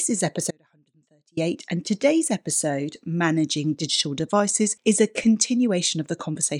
is episode 138, and today's episode, Managing Digital Devices, is a continuation of the conversation